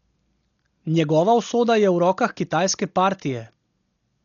Njegova usoda je v rokah kitajske partije.